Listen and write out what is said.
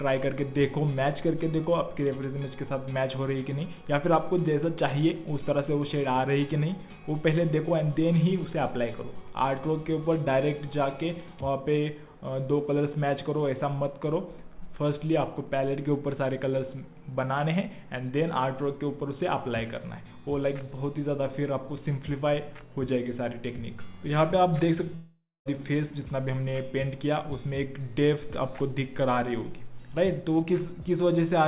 try करके देखो match करके देखो आपकी रेफरेंस इमेज के साथ मैच हो रही है कि नहीं या फिर आपको जैसा चाहिए उस तरह से वो शेड आ रही कि नहीं वो पहले देखो एंड देन ही उसे अप्लाई करो वर्क के ऊपर डायरेक्ट जाके वहाँ पे दो कलर्स मैच करो ऐसा मत करो फर्स्टली आपको पैलेट के ऊपर सारे कलर्स बनाने हैं एंड देन आर्ट वर्क के ऊपर उसे अप्लाई करना है वो लाइक बहुत ही ज़्यादा फिर आपको सिंप्लीफाई हो जाएगी सारी टेक्निक तो यहाँ पे आप देख सकते दी फेस जितना भी हमने पेंट किया उसमें एक डेप्थ आपको दिख कर आ रही होगी राइट right, तो वो किस किस वजह से आ